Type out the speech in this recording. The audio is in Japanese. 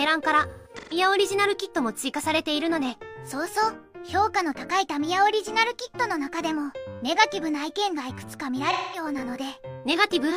蘭からタミヤオリジナルキットも追加されているのねそうそう評価の高いタミヤオリジナルキットの中でもネガティブな意見がいくつか見らうなのでネガティブ